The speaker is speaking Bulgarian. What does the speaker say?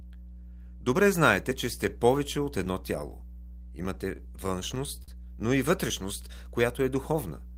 Добре знаете, че сте повече от едно тяло. Имате външност, но и вътрешност, която е духовна –